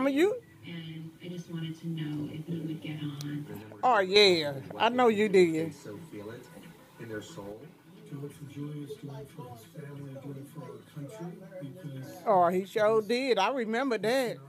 You. And I just wanted to know if you would get on. Oh yeah, I know you did. So feel it in their soul. Do it for Julius. Do for his family. Do for our country. oh, he sure did. I remember that.